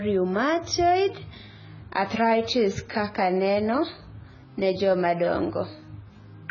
rheumatoid arthritis kaka neno ne joma dongo